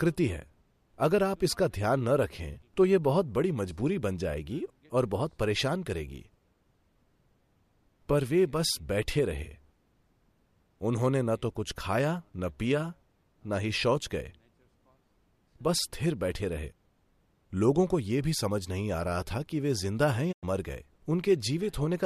प्रकृति है अगर आप इसका ध्यान न रखें तो यह बहुत बड़ी मजबूरी बन जाएगी और बहुत परेशान करेगी पर वे बस बैठे रहे उन्होंने न तो कुछ खाया न पिया न ही शौच गए बस स्थिर बैठे रहे लोगों को यह भी समझ नहीं आ रहा था कि वे जिंदा हैं या मर गए उनके जीवित होने का